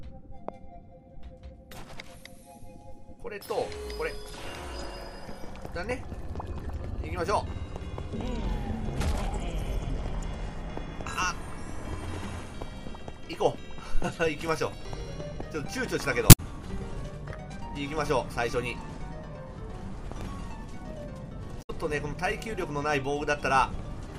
これとこれだねいきましょうあ行こう行きましょうちょっと躊躇したけど行きましょう最初にちょっとねこの耐久力のない防具だったら